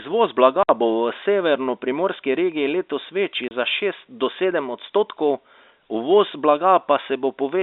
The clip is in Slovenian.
Izvoz blaga bo v severnoprimorski regiji letos večji za šest do sedem odstotkov, uvoz blaga pa se bo povečal